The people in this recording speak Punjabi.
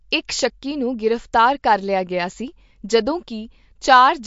ਇੱਕ ਸ਼ੱਕੀ ਨੂੰ ਗ੍ਰਿਫਤਾਰ ਕਰ ਲਿਆ ਗਿਆ ਸੀ, ਜਦੋਂ ਕੀ ਚਾਰ